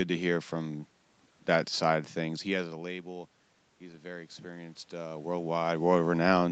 to hear from that side of things. He has a label. He's a very experienced, uh, worldwide, world-renowned